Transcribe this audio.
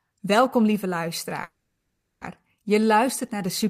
Welkom, lieve luisteraar. Je luistert naar de